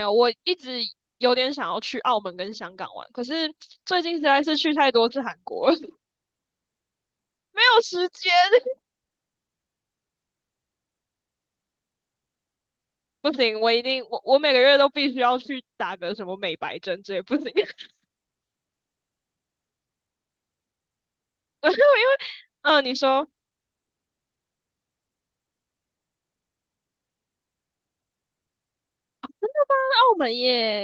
有，我一直有点想要去澳门跟香港玩，可是最近实在是去太多次韩国了，没有时间。不行，我一定我我每个月都必须要去打个什么美白针，这也不行，因为嗯、呃你说澳门耶，